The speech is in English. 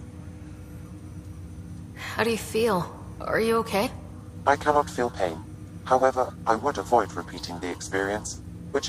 How do you feel? Are you okay? I cannot feel pain. However, I would avoid repeating the experience, which